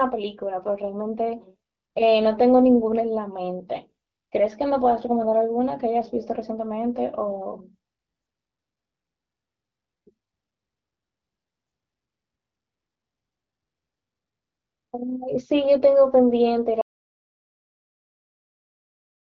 una película, pero realmente eh, no tengo ninguna en la mente. ¿Crees que me puedas recomendar alguna que hayas visto recientemente? O... Sí, yo tengo pendiente ir